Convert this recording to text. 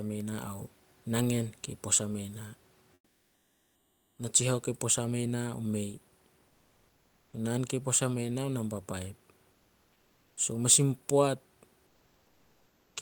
mei na ao nangen kei posa mei na. Natsihao kei posa mei na o may, naan kei posa mei na namba paip. So mes in poat